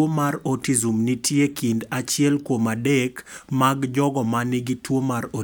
mar autism nitie e kind achiel kuom adek mag jogo ma nigi tuwo mar